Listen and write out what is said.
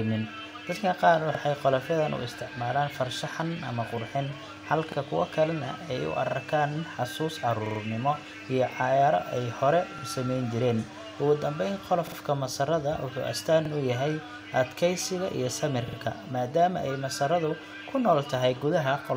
dareemin. Dadka qaar waxay qolofyadan u isticmaalaan farshaxan ama qurxin, halka kuwo kalena ay ku arkaan xasuus carruurnimo iyo ciyaaro ay hore u samayn jireen. Ugu dambeyn, qolofka masaarada wuxuu astaan u yahay adkeysiga iyo samirka, maadaama ay masaaradu ku nool tahay gudaha